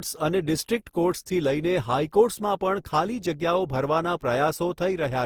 અને ડિસ્ટ્રિક્ટ કૉર્ટ્સથી લઈને હાઈકૉર્ટ્સમાં પણ ખાલી જગ્યાઓ ભરવાના પ્રયાસો થઈ રહ્યા